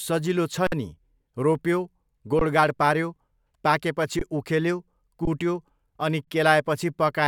सजिलो छ नि, रोप्यो, गोडगाड पाऱ्यो, पाकेपछि उखेल्यो, कुट्यो अनि केलाएपछि पकाएर